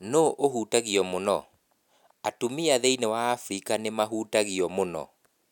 Nũũ ũhutagio mũno ? Atumia thĩinĩ wa Afrika nĩo mahutagio mũno.